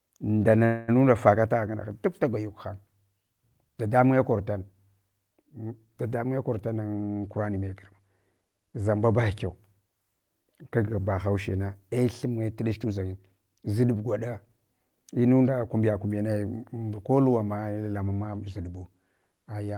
nda nanunda faka aghan gana kana duk da gwayuk hang dadamunye kor tana, dadamunye kortana an quraniyeka, zamba ba kyau kaga bahaushe na ei thumye tuɗch tudʒangin, zuɗbu gwɗa inunda kumbiya kumbiyana, unda kol luwama lmungma dʒuɗbu aya